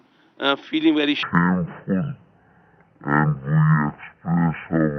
uh, feeling very shameful, and we express our